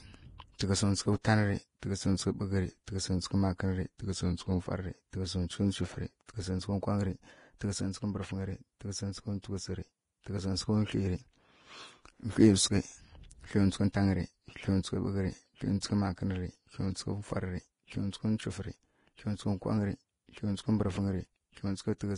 tǝghǝsǝnwtsughi tanǝri tǝghǝsǝnwtsughi ɓughǝri tǝghǝsǝnwtsughi makǝnǝri tǝghǝsǝnwtsughi mfwaɗǝri tǝghǝsǝnwtsughi nwchufǝri tǝghǝsǝnwtsughi nkwanghǝri tǝghǝsǝnwtsughi mbǝrfǝngyri tǝghǝsǝnwtsughi tǝghǝsǝri tǝghǝsǝnwtsughi wkliri wklinwtsughi wklinwtsughi tanri wklinwtsughi ɓughǝri wklinwtsughi makǝnri wklinwtsughi mfwaɗǝri wklinwtsughi nwchufǝri wklinwtsughi nkwanghǝri wklinwtsughi mbǝrǝfǝnghǝri wklinwtsughi